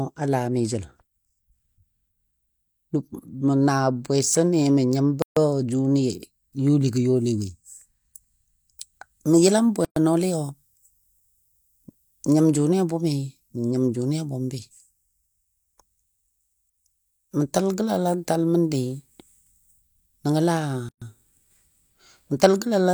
a lami jəl mə na bwesəni mə nyimbɔ jʊ youligɔ yɔle woi. Mə yəlam bwenɔli nyim jʊnɨ a bʊmi nyim jʊnɨ a bʊmbi. Mə təl gəlalantal məndi nəngɔ laa, mə təl gəlalantal